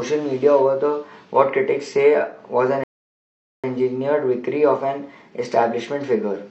Social media over what critics say was the engineered victory of an establishment figure